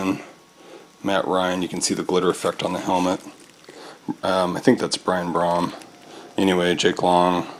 Matt Ryan. You can see the glitter effect on the helmet. Um, I think that's Brian Brohm. Anyway, Jake Long.